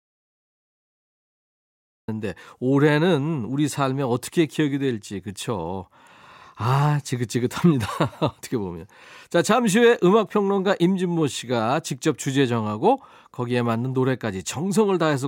교차하는데 올해는 우리 삶에 어떻게 기억이 될지 그렇죠. 아, 지긋지긋합니다. 어떻게 보면. 자, 잠시 후에 음악평론가 임진모 씨가 직접 주제 정하고 거기에 맞는 노래까지 정성을 다해서